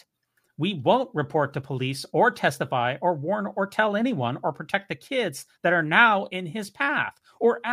we won't report to police or testify or warn or tell anyone or protect the kids that are now in his path or